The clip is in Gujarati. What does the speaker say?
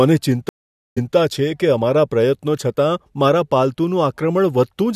મને ચિંતા છે કે અમારા પ્રયત્નો છતાં, મારા પાલતુનું આક્રમણ વધતું જ